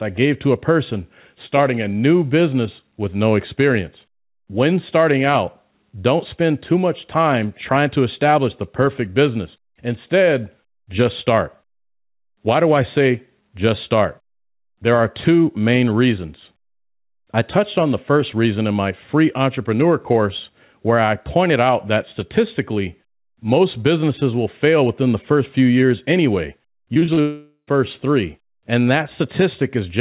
I gave to a person starting a new business with no experience. When starting out, don't spend too much time trying to establish the perfect business. Instead, just start. Why do I say just start? There are two main reasons. I touched on the first reason in my free entrepreneur course, where I pointed out that statistically, most businesses will fail within the first few years anyway, usually first three. And that statistic is